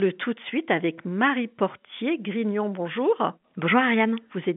tout de suite avec Marie Portier Grignon. Bonjour. Bonjour Ariane. Vous êtes